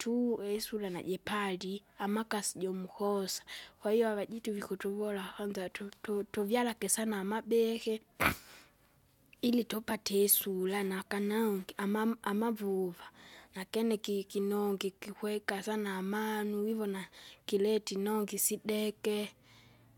palitu, isura najipatali, amakasi jumukosa, kwahiyo avajitu vikutuvula, kwanza tu- tu- tuvyalage sana amabiki, ili tupate isura nakanaonge, amam- amavuva, nakene ki- kinongi kikwega sana amanu, wivona kileta inongi isideke.